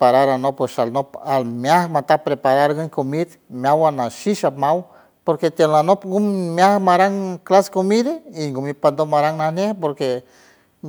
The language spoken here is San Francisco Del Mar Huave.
preparar anop puesh alnop almeajt mata preparar gun comid meawan nashsi at maw porque tiel anop gun meaj maran clas comida y gumi paran najñe porque